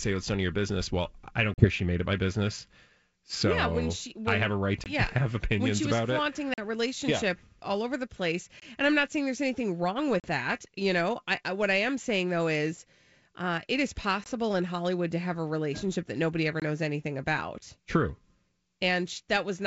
say oh, it's none of your business well I don't care she made it my business so yeah, when she, when, I have a right to yeah, have opinions about it. When she was flaunting that relationship yeah. all over the place, and I'm not saying there's anything wrong with that. You know, I, I, what I am saying though is, uh, it is possible in Hollywood to have a relationship that nobody ever knows anything about. True. And sh- that was